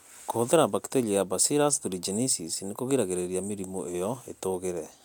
Kũhũthĩra bakteria ya Bacillus thuringiensis nĩ kũgiragia mĩrimũ ĩyo ĩtũgĩre